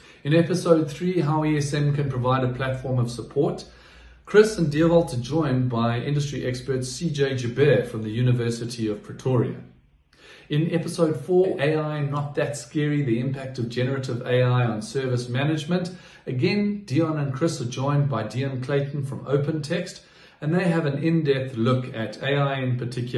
In episode three, how ESM can provide a platform of support Chris and Dewald are joined by industry expert CJ Jaber from the University of Pretoria. In episode 4, AI Not That Scary, the impact of generative AI on service management. Again, Dion and Chris are joined by Dion Clayton from OpenText, and they have an in depth look at AI in particular